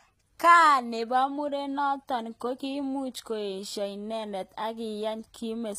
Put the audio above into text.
Kaa nebo murenotok kokimuch koesho inendet ak kiyach kimosta